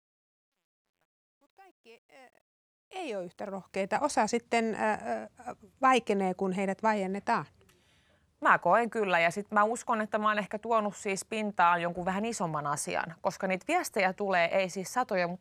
nähdyksi. Niin, kyllä. Mutta kaikki äh, ei ole yhtä rohkeita. Osa sitten äh, vaikenee, kun heidät vaiennetaan. Mä koen kyllä ja sitten mä uskon, että mä oon ehkä tuonut siis pintaan jonkun vähän isomman asian, koska niitä viestejä tulee ei siis satoja, mutta